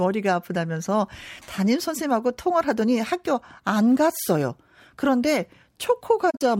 머리가 아프다면서 담임선생님하고 통화를 하더니 학교 안 갔어요. 그런데 초코 과자